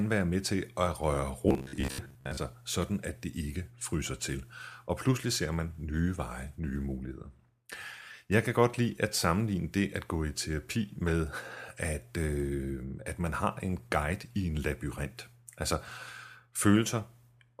være med til at røre rundt i det, altså sådan, at det ikke fryser til. Og pludselig ser man nye veje, nye muligheder. Jeg kan godt lide at sammenligne det at gå i terapi med, at, øh, at man har en guide i en labyrint. Altså, følelser